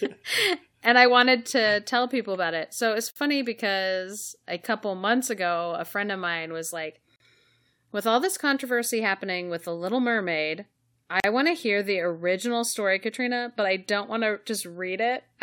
and I wanted to tell people about it. So it's funny because a couple months ago a friend of mine was like with all this controversy happening with the little mermaid I want to hear the original story, Katrina, but I don't want to just read it.